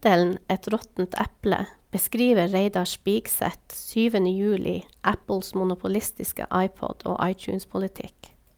tittelen "Et råttent eple" beskriver Reidar Spigseth 7. juli Apples monopolistiske iPod- og iTunes-politikk.